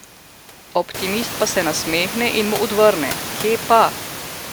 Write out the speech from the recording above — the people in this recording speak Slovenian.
Optimist pa se nasmehne in mu odvrne: 'Kje pa.